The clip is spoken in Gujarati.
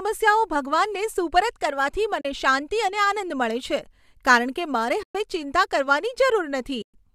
સમસ્યાઓ ભગવાનને સુપરત કરવાથી મને શાંતિ અને આનંદ મળે છે, કારણ કે મારે હવે ચિંતા કરવાની જરૂર નથી.